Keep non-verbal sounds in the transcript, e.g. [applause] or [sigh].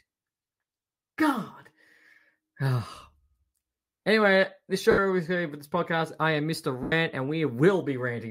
God. Oh. [sighs] Anyway, this show is great for this podcast. I am Mr. Rant, and we will be ranting